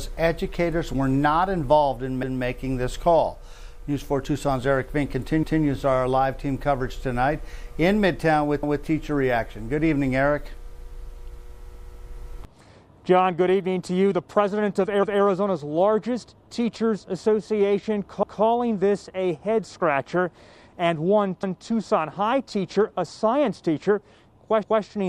educators were not involved in making this call. News 4 Tucson's Eric Fink continues our live team coverage tonight in Midtown with teacher reaction. Good evening, Eric. John, good evening to you. The president of Arizona's largest teachers association calling this a head scratcher and one Tucson High teacher, a science teacher, questioning